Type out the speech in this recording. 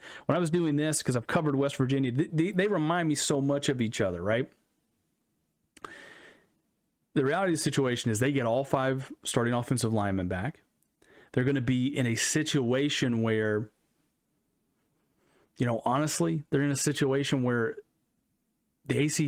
When I was doing this, because I've covered West Virginia, they, they remind me so much of each other, right? the reality of the situation is they get all five starting offensive linemen back. They're going to be in a situation where, you know, honestly, they're in a situation where the ACC